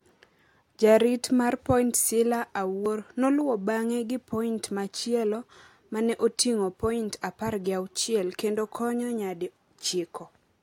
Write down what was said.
Jarit mar point Sila Awuor noluwo bang’e gi point machielo ma ne oting’o point apr gi auchiel kendo konyo nyadi chiko